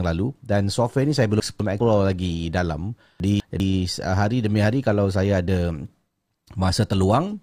lalu dan software ni saya belum explore lagi dalam. Jadi hari demi hari kalau saya ada masa terluang